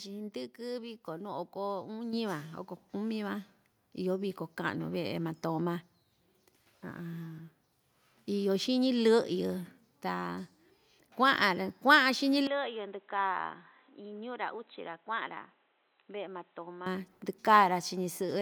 xindɨkɨ viko nuu oko uñi yukuan oko kumi van iyo viko kaꞌnu veꞌe matoma iyo xiñi lɨꞌyɨ ta kuaꞌa kuaꞌan xiñi lɨꞌyɨ ndɨkaa iin ñuꞌu‑ra uchi‑ra kuaꞌa‑ra veꞌe matoma ndɨka‑ra chiꞌin ñasɨꞌɨ‑ra